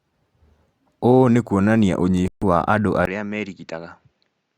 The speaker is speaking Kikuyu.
Ũũ nĩ kuonania ũnyihu wa andũ arĩa merigitaga